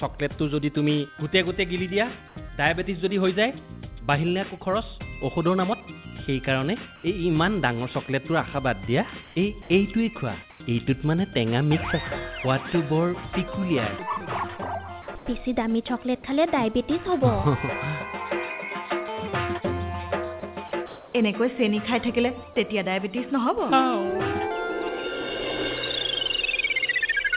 চকলেটটো যদি তুমি গোটে গোটে গিলি দিয়া ডায়েবেটিছ যদি হৈ যায় বাঢ়িল নে আকৌ খৰচ ঔষধৰ নামত সেইকাৰণে এই ইমান ডাঙৰ চকলেটটোৰ আশা বাদ দিয়া এই এইটোৱেই খোৱা এইটোত মানে টেঙা মিক্স আছে সোৱাদটো বৰ পিকুলীয়া বেছি দামী চকলেট খালে ডায়েবেটিছ হ'ব এনেকৈ চেনি খাই থাকিলে তেতিয়া ডায়েবেটিছ নহ'ব